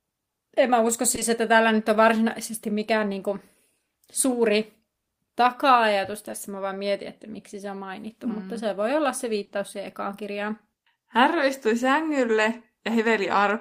En mä usko siis, että täällä nyt on varsinaisesti mikään niin kuin suuri taka-ajatus tässä. Mä vaan mietin, että miksi se on mainittu, mm. mutta se voi olla se viittaus siihen ekaan kirjaan. Hän istui sängylle ja heveli